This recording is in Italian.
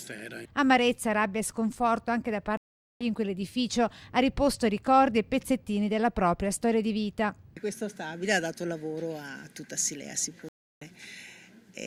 restera. Amarezza, rabbia e sconforto anche da parte in quell'edificio ha riposto ricordi e pezzettini della propria storia di vita. Questo stabile ha dato lavoro a tutta Silea si può